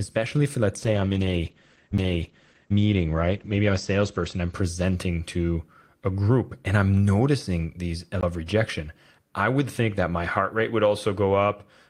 especially if let's say I'm in a meeting, right? Maybe I'm a salesperson, I'm presenting to a group and I'm noticing these of rejection. I would think that my heart rate would also go up.